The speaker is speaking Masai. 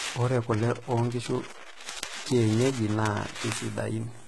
Ore kule oonkishu kienyeji naa keisidain.